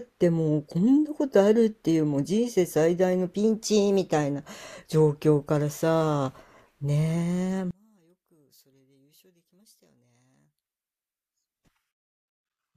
てもうこんなことあるっていうもう人生最大のピンチみたいな状況からさ、ねえ、まあよくそれで優勝できましたよね。